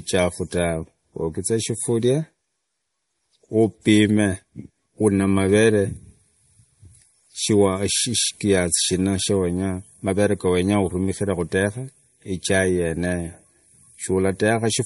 shichafu tawe uogize kifuria, upime uri na mavere kiasi shina shiwenya kurumikira kadeka ichai yeneyo shaladeria